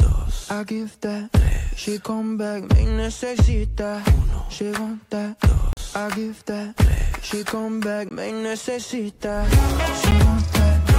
Dos. I give that Tres. She come back, make necesita Uno. Oh, she want that Dos. I give that Tres. She come back, make necesita She want